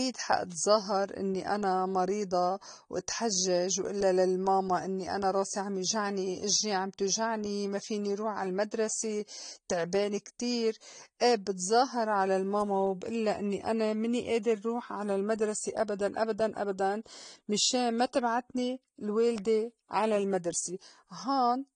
حا إتظاهر إنّي أنا مريضة وإتحجّج وإلّا للماما إنّي أنا راسي عم يُجعني، إجري عم توجعني، ما فيني روح عالمدرسة، تعبانة كتير، إيه بتظاهر على الماما وبألّا إنّي أنا ماني ئادر روح على المدرسة أبداً أبداً أبداً مِشان ما تبعتني الوالدة على المدرسة، هون